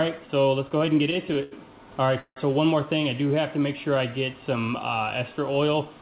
right, so let's go ahead and get into it. All right, so one more thing, I do have to make sure I get some uh, ester oil.